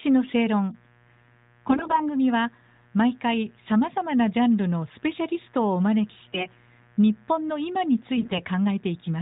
の正論。この番組は毎回様々なジャンルのスペシャリストをお招きして日本の今について考えていきま